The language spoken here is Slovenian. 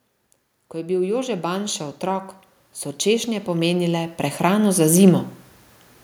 Ko je bil Jože Ban še otrok, so češnje pomenile prehrano za zimo.